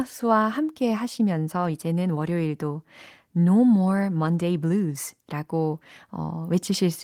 팝스와 함께 하시면서 이제는 월요일도 No More Monday Blues라고 어, 외치실 수